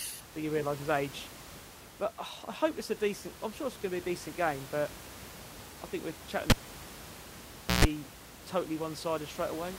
he realised his age. But oh, I hope it's a decent, I'm sure it's going to be a decent game, but I think we're chatting be totally one sided straight away.